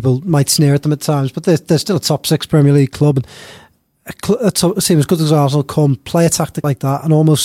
people might sneer at them at times, but they're, they're still a top six Premier League club. And a, a, top, a team as good as Arsenal come play a tactic like that and almost